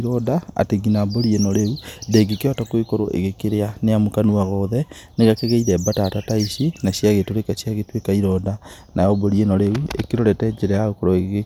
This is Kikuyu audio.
ironda, ati nginya mbũri ĩno rĩu ndingĩkĩhota gũkorwo ĩgĩkĩrĩa nĩamu kanua gothe, nĩgakĩgĩire batata ta ici na ciagĩtũrĩka ciagĩtuĩka ironda, nayo mbũri ĩno rĩu ĩkĩrorete njĩra ya gũkorwo ĩgĩkua